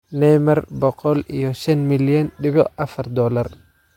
Neymar boqol iyo shan milyan dibic afar dolar